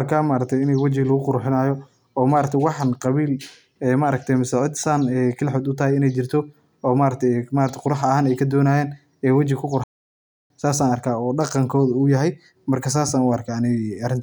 arkaa ini o maaragta wajiga lagu qurxinaayo,o maaragta waxaan qabiil aay maaragta mise cid aay sidan gaar utahay qurux ahaan aay kadonayaan aay wajiga kuqurxaneen haayan oo daqankooda.